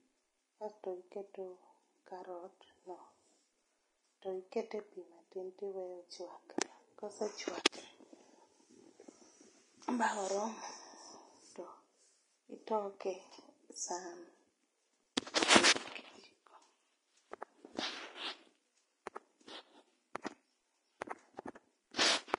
asto iketo karot no to iketo pii matin tiweyo chwakre, kosechwakre ma oromo to itoke e san gi kijiko